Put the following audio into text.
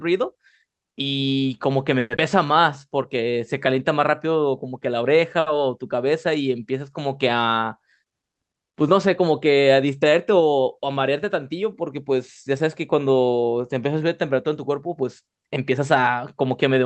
ruido y como que me pesa más porque se calienta más rápido como que la oreja o tu cabeza y empiezas como que a, pues no sé, como que a distraerte o, o a marearte tantillo porque pues ya sabes que cuando te empiezas a subir la temperatura en tu cuerpo, pues empiezas a como que medio